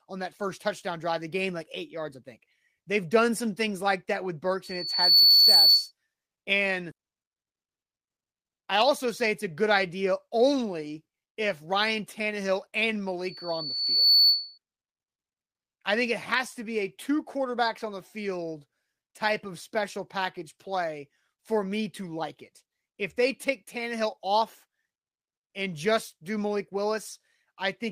on that first touchdown drive. The game like eight yards, I think. They've done some things like that with Burks, and it's had success. And I also say it's a good idea only if Ryan Tannehill and Malik are on the field. I think it has to be a two quarterbacks on the field type of special package play for me to like it. If they take Tannehill off and just do Malik Willis, I think